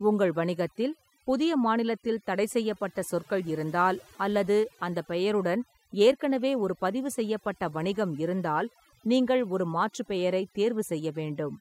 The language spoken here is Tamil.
உங்கள் வணிகத்தில் புதிய மாநிலத்தில் தடைசெய்யப்பட்ட சொற்கள் இருந்தால், அல்லது அந்த பெயருடன் ஏற்கனவே ஒரு பதிவு செய்யப்பட்ட வணிகம் இருந்தால், நீங்கள் ஒரு மாற்று பெயரைத் தேர்வு செய்ய வேண்டும்.